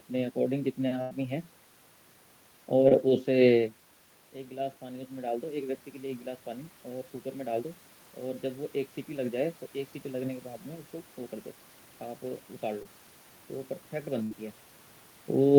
अपने अकॉर्डिंग जितने आदमी हैं और उसे एक गिलास पानी उसमें डाल दो एक व्यक्ति के लिए एक गिलास पानी और कुकर में डाल दो और जब वो एक सीटी लग जाए तो एक सीटी लगने के बाद में उसको वो कर दो आप उतार लो तो वो परफेक्ट बनती है तो